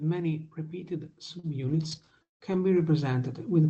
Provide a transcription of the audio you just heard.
many repeated subunits can be represented with plate